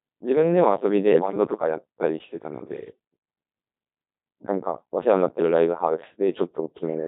自分でも遊びでバンドとかやったりしてたので、なんかお世話になってるライブハウスでちょっと大きめの